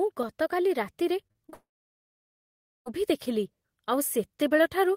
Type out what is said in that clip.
ଗତକାଲି ରାତିରେ ମୁଭି ଦେଖିଲି, ଆଉ ସେତେବେଳ ଠାରୁ